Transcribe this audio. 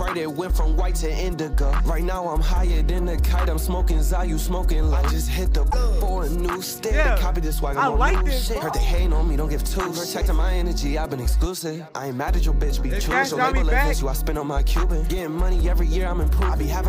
It went from white to to indigo. Right now I'm higher than a kite. I'm smoking Zayu, smoking like I just hit the plug for a new stick. Yeah. Copy this why I'm I like this. Shit. Heard they hating on me, don't give two. Protecting my energy, I've been exclusive. I ain't mad at your bitch, be true. So label against you, I spend on my Cuban. Getting money every year, I'm improving. I be having